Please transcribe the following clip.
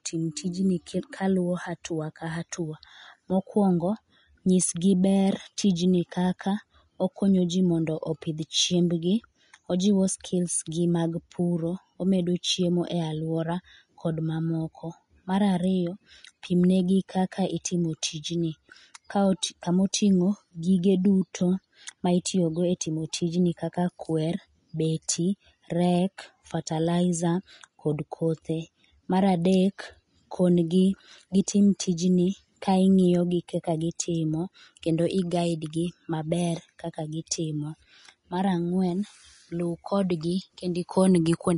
otim tijni kaluwo atuwa ka atuwa. Mokwongo nyisgi ber tijni kaka okonyo jii mondo opidh chembgi, ojiwo skills gi mag puro, omedo chiemo e aluara kod mamoko . Mar ariyo pimne gi kaka itimo tijni ka oti kamoting'o gige duto ma itiyo go e timo tijni kaka kwer, beti ,rek, fertilizer kod kothe. Mar adek kon gi gitim tijni ka ing'iyo gi kaka gitimo kendo i guide gi maebr kaka gitimo. Mar ang'wen luu kodgi kendi kon gi kuonde